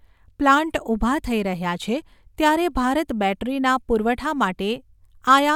plant ઊભા થઈ રહ્યા છે ત્યારે ભારત બૅટરીના પુરવઠા માટે આયાત